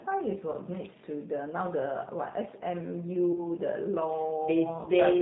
time it was next to the now the what s_m_u the law faculty